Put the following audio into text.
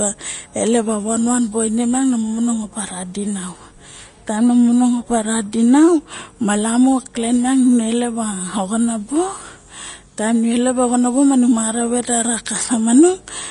elep a vanvan boen mang nataba opa ara dinao taem nu momongong opa ra dinao, malamu clen miang nu elep a oxona bo, taem nu elep a oxona bo manu mara vet ara kastam tanung